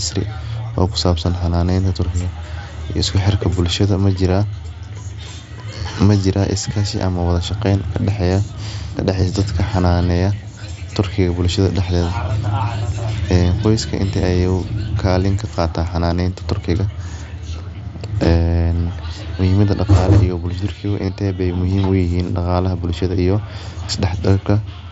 casriyed kusabsan xananeta turkiga iyo isku xirka bulshaada majira iskashi ama wadha shaqen kadaxeya dadka turkiga bulshaada daxdedha qoska intu kalin ka qata xananeta turkiga ee muhiimaada daqale ee bulshaada intee be muhiim uyihin bulshaada iyo isdax galka